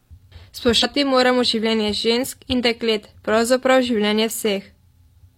Spoštovati moramo življenje žensk in deklet, pravzaprav življenje vseh.